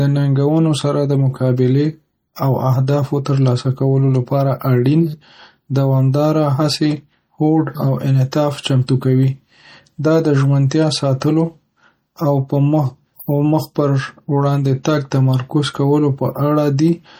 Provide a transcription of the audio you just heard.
د ننګونو سره د مقابلې او اهدافو ترلاسه کولو لپاره اړین دوامداره هڅې، هوډ او انعطاف چمتو کوي. دا د ژمنتیا ساتلو او په مخ پر وړاندې تګ تمرکز کولو په اړه دی،